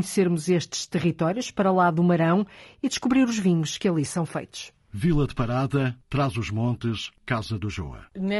conhecermos estes territórios para lá do Marão e descobrir os vinhos que ali são feitos. Vila de Parada, Traz os Montes, Casa do Joa. Nesta